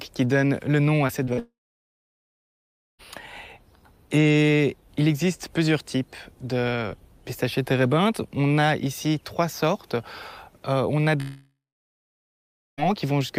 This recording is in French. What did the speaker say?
qui donne le nom à cette vallée, Et il existe plusieurs types de pistaché térébinthe. On a ici trois sortes. Euh, on a des grands, qui vont jusqu'à